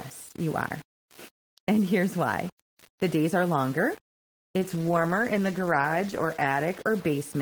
Yes, you are. And here's why the days are longer. It's warmer in the garage or attic or basement